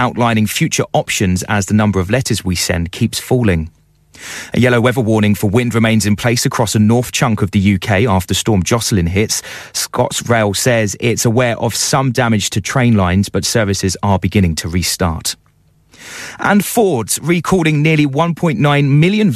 outlining future options as the number of letters we send keeps falling. A yellow weather warning for wind remains in place across a north chunk of the UK after Storm Jocelyn hits. ScotRail says it's aware of some damage to train lines, but services are beginning to restart. And Ford's recalling nearly 1.9 million